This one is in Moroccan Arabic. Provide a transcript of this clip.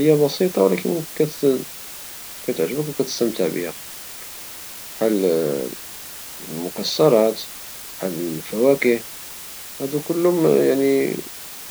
اللي هي البسيطة ولكن كتعجبك وكتستمتع بها بحال المكسرات بحال الفواكه هادو كلهم يعني